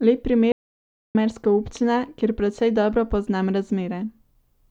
Lep primer ljutomerska občina, kjer precej dobro poznam razmere.